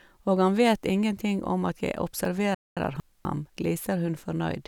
Og han vet ingenting om at jeg observerer ham, gliser hun fornøyd.